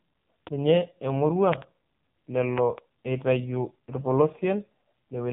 ninye emurua lelo eitayu ilpolosien le